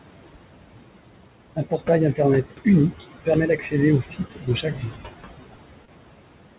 Un portail internet unique permet d’accéder au site de chaque ville.